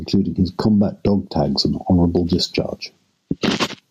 including his combat dog tags and honorable discharge.